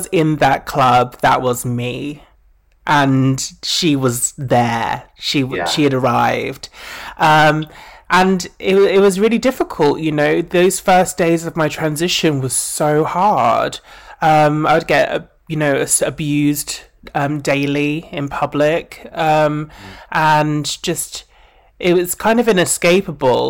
in that club, that was me. And she was there. She yeah. she had arrived. Um and it, it was really difficult you know those first days of my transition was so hard um, i would get you know abused um, daily in public um, mm. and just it was kind of inescapable